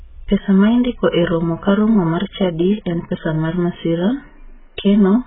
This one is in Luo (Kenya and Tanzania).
Pesa ma indiko e romo ka romo mar chadi en pesa mar masira, keno